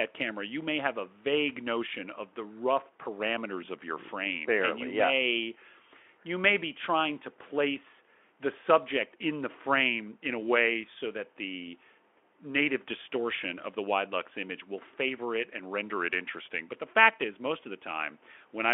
that camera, you may have a vague notion of the rough parameters of your frame. Barely, and you yes. may you may be trying to place the subject in the frame in a way so that the native distortion of the Widelux image will favor it and render it interesting. But the fact is, most of the time, when I